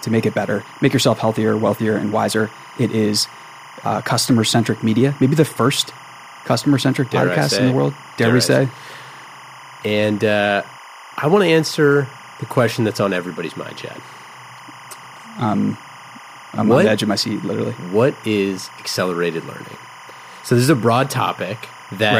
to make it better, make yourself healthier, wealthier, and wiser. It is uh, customer centric media, maybe the first customer centric podcast in the world, dare, dare we say. say. And uh, I want to answer the question that's on everybody's mind, Chad. Um, I'm what, on the edge of my seat, literally. What is accelerated learning? So this is a broad topic that